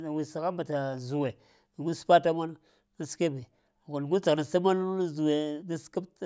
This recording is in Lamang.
wistsəgha bata zuwe gul səpata mol sakweb gul tsəghanasta mol zuwee